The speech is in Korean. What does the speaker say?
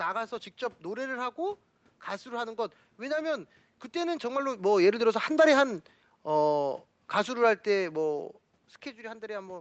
나가서 직접 노래를 하고 가수를 하는 것. 왜냐하면 그때는 정말로 뭐 예를 들어서 한 달에 한 어, 가수를 할 때 뭐 스케줄이 한 달에 한 뭐